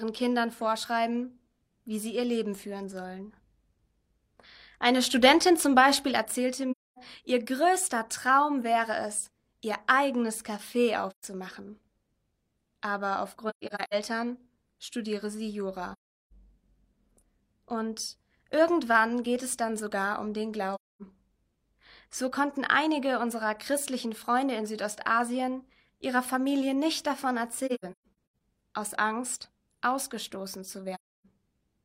ihren Kindern vorschreiben, wie sie ihr Leben führen sollen. Eine Studentin zum Beispiel erzählte ihr größter Traum wäre es, ihr eigenes Café aufzumachen. Aber aufgrund ihrer Eltern studiere sie Jura. Und Irgendwann geht es dann sogar um den Glauben. So konnten einige unserer christlichen Freunde in Südostasien ihrer Familie nicht davon erzählen, aus Angst, ausgestoßen zu werden.